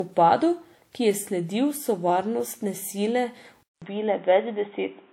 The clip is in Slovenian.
spopadu, ki je sledil, so varnostne sile ubile več deset